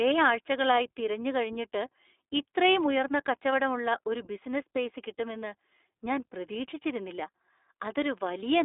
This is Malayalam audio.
ആഴ്ചകളായി തിരഞ്ഞു കഴിഞ്ഞിട്ട് ഇത്രയും ഉയർന്ന കച്ചവടം ഉള്ള ഒരു ബിസിനസ്സ് സ്പേസ് കിട്ടുമെന്ന് ഞാൻ പ്രതീക്ഷിച്ചിരുന്നില്ല , അതൊരു വലിയ